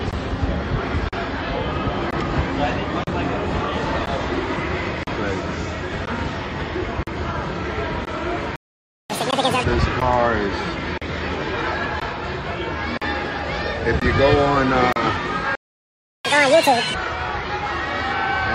significance of this car is if you go on uh, you go on YouTube